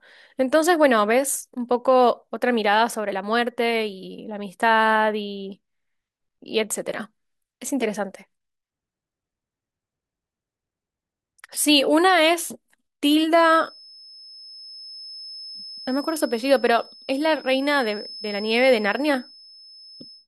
Entonces, bueno, ves un poco otra mirada sobre la muerte y la amistad y, y etcétera. Es interesante. Sí, una es Tilda. No me acuerdo su apellido, pero es la reina de, de la nieve de Narnia.